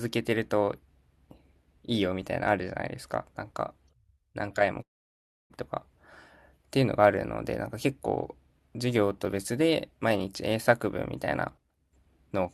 けてるといいよみたいなのあるじゃないですか。なんか、何回もとか、っていうのがあるので、なんか結構、授業と別で毎日英作文みたいなのを